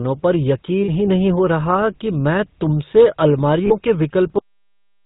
पर यकीन ही नहीं हो रहा कि मैं तुमसे अलमारियों के विकल्पों